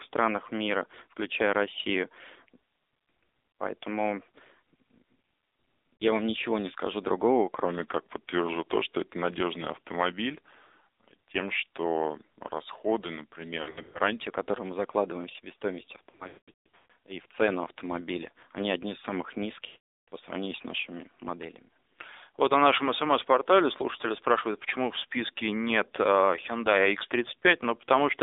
странах мира, включая Россию. Поэтому я вам ничего не скажу другого, кроме как подтвержу то, что это надежный автомобиль, тем, что расходы, например, на гарантию, которую мы закладываем в себестоимость автомобиля и в цену автомобиля, они одни из самых низких по сравнению с нашими моделями. Вот на нашем смс-портале слушатели спрашивают, почему в списке нет а, Hyundai X35, но потому что